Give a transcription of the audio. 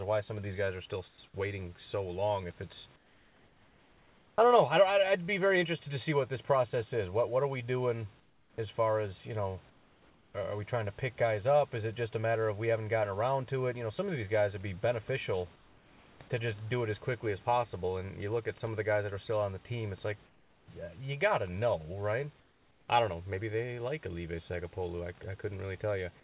why some of these guys are still waiting so long if it's I don't know. I would be very interested to see what this process is. What what are we doing as far as you know? Are we trying to pick guys up? Is it just a matter of we haven't gotten around to it? You know, some of these guys would be beneficial to just do it as quickly as possible. And you look at some of the guys that are still on the team. It's like, yeah, you gotta know, right? I don't know. Maybe they like Olive Sagapolu. I I couldn't really tell you.